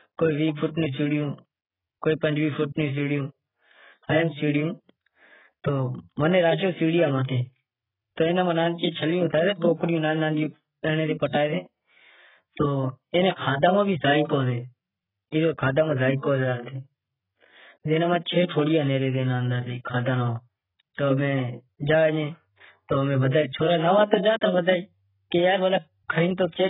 کوہئی ویہہ فوٹ روں سیڑیوں آن تو امیں گیا امیں تو چھورا نواں تو جاتا امیں کہ یار کھئی چیک